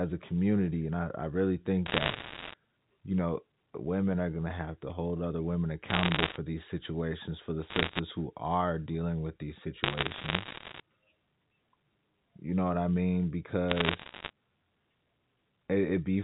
as a community? And I, I really think that you know, women are going to have to hold other women accountable for these situations, for the sisters who are dealing with these situations. You know what I mean? Because it, it be